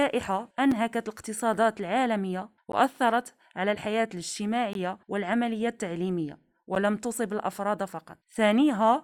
الجائحة أنهكت الاقتصادات العالمية وأثرت على الحياة الاجتماعية والعملية التعليمية ولم تصب الأفراد فقط. ثانيها